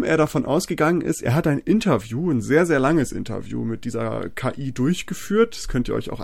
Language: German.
er davon ausgegangen ist, er hat ein Interview, ein sehr, sehr langes Interview mit dieser KI durchgeführt. Das könnt ihr euch auch